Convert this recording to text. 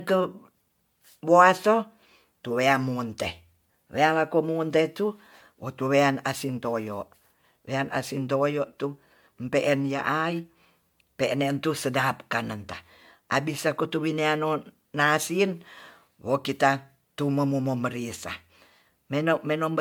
woaso tuwea munte realako mumtetu otowean asin toyo weyan asin toyo tu pe'en ya ai pe'ne tu sedap kanenta abis sakutu weanon nasin wo kita tumomu merisa menem